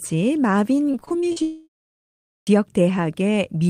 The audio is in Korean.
아버지 마빈 코미슈 지역 대학의